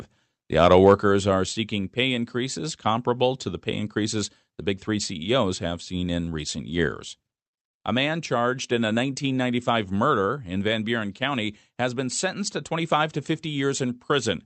The auto workers are seeking pay increases comparable to the pay increases the big three CEOs have seen in recent years. A man charged in a 1995 murder in Van Buren County has been sentenced to 25 to 50 years in prison.